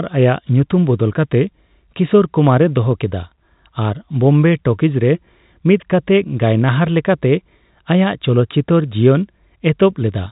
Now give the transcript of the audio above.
ᱟᱭᱟᱜ ᱧᱩᱛᱩᱢ ᱵᱚᱫᱚᱞ ᱠᱟᱛᱮ 'ᱠᱤᱥᱳᱨ ᱠᱩᱢᱟᱨ' ᱼᱮ ᱫᱚᱦᱚ ᱠᱮᱫᱟ ᱟᱨ ᱵᱳᱢᱵᱮ ᱴᱚᱠᱤᱡᱽ ᱨᱮ ᱢᱤᱫᱠᱟᱛᱮ ᱜᱟᱭᱱᱟᱦᱟᱨ ᱞᱮᱠᱟᱛᱮ ᱟᱭᱟᱜ ᱪᱚᱞᱚᱛᱪᱤᱛᱟᱹᱨ ᱡᱤᱭᱚᱱᱮ ᱮᱛᱚᱦᱚᱵ ᱞᱮᱫᱟ,